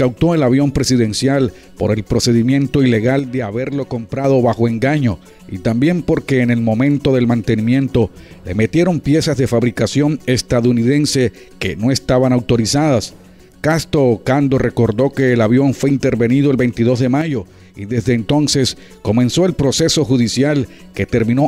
incautó el avión presidencial por el procedimiento ilegal de haberlo comprado bajo engaño y también porque en el momento del mantenimiento le metieron piezas de fabricación estadounidense que no estaban autorizadas. Castro Ocando recordó que el avión fue intervenido el 22 de mayo y desde entonces comenzó el proceso judicial que terminó